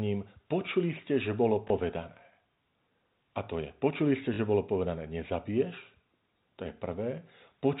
počuli ste, že bolo povedané. A to je počuli ste, že bolo povedané nezabiješ, to je prvé.